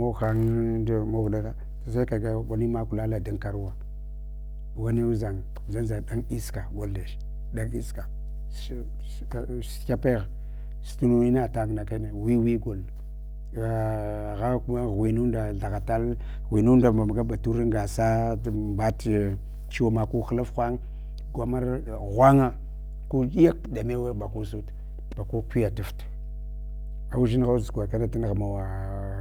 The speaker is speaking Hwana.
mog hang mog ɗa kana, sai kaga wani maku lala dan karwa wani udʒang ndʒandʒan dan iska gol ndoch dan iska su kyapegh, su tu nu inatangna kana wiwi gol, a agha kuma ghuenunda thahatae ghuenunda ma maga bature anga sat mɓat chiwoma ku hlafhang, kamar ghwanga ku yak da mewa bagu suta baku kuyatafta. Udʒinha zuga kana tangh mawa